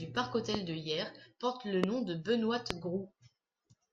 du Park Hotel de Hyères porte le nom de Benoîte Groult.